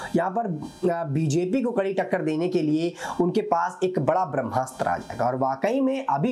यहाँ पर जाएगा बीजेपी को कड़ी टक्कर देने के लिए उनके पास एक बड़ा ब्रह्मास्त्र आ जाएगा और वाकई में अभी